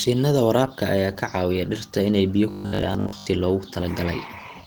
Mashiinnada waraabka ayaa ka caawiya dhirta inay biyo ku helaan waqtigii loogu talagalay.